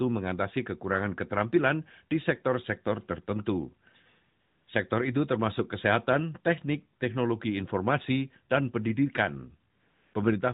mengatasi kekurangan keterampilan di sektor-sektor tertentu. Sektor itu termasuk kesehatan, teknik, teknologi informasi, dan pendidikan. Pemerintah